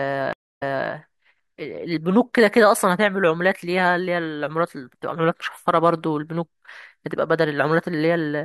البنوك كده كده اصلا هتعمل عملات ليها اللي هي العملات اللي بتبقى عملات مشفره برضو البنوك هتبقى بدل العملات اللي هي ال-